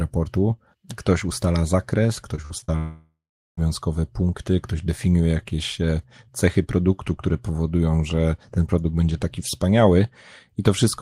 raportu, Ktoś ustala zakres, ktoś ustala obowiązkowe punkty, ktoś definiuje jakieś e, cechy produktu, które powodują, że ten produkt będzie taki wspaniały i to wszystko